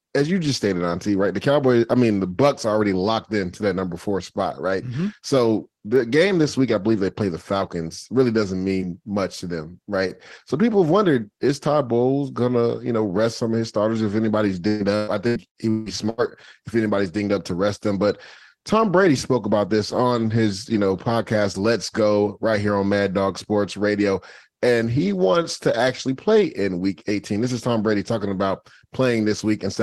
as you just stated, Auntie, right? The Cowboys, I mean, the Bucks are already locked into that number four spot, right? Mm-hmm. So the game this week, I believe they play the Falcons, really doesn't mean much to them, right? So people have wondered, is Todd Bowles gonna, you know, rest some of his starters if anybody's dinged up? I think he would be smart if anybody's dinged up to rest them. But Tom Brady spoke about this on his, you know, podcast, Let's Go, right here on Mad Dog Sports Radio and he wants to actually play in week 18. This is Tom Brady talking about playing this week instead